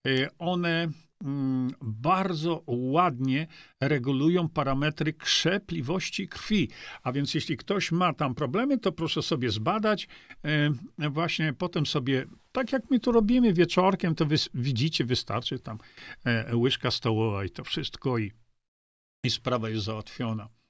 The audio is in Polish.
one Mm, bardzo ładnie regulują parametry krzepliwości krwi. A więc jeśli ktoś ma tam problemy, to proszę sobie zbadać. E, właśnie potem sobie, tak jak my tu robimy wieczorkiem, to wy, widzicie, wystarczy tam e, łyżka stołowa i to wszystko i, i sprawa jest załatwiona.